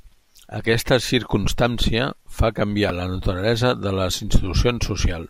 Aquesta circumstància fa canviar la naturalesa de les institucions socials.